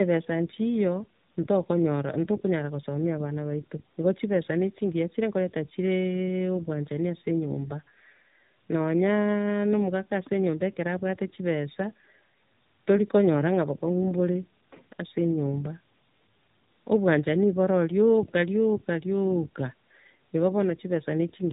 ebesa nchiyo, ntokonyora ntokonyara gosomia abana baito. Igo chibesa ne chingiya chire nkoreta chire obwanchani ase enyomba. Nonya no omogaka ase enyomba ekero abwate chibesa, ntorikonyora ng'a bokong'u mbore ase enyomba. Obwanchani boro ororo rioka rioka rioka rioka, igo bono chibesa ne chingiya